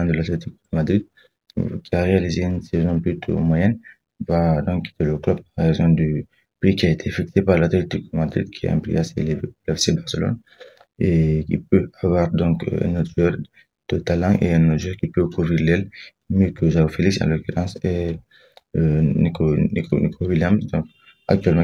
de l'Atlético Madrid, qui a réalisé une saison plutôt moyenne, va donc quitter le club en raison du prix qui a été effectué par l'Atlético Madrid, qui a un prix assez élevé l'FC Barcelone, et qui peut avoir donc euh, un autre joueur de talent et un autre joueur qui peut couvrir l'aile mieux que Joao Félix en l'occurrence. Et euh, Nico, Nico, Nico, Williams, donc, actuellement,